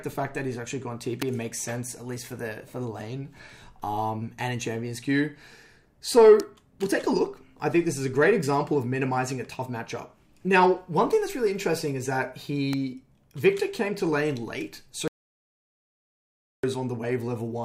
the fact that he's actually gone TP. It makes sense, at least for the, for the lane um, and in Champions Queue. So we'll take a look. I think this is a great example of minimizing a tough matchup. Now, one thing that's really interesting is that he Viktor came to lane late, so autos on the wave level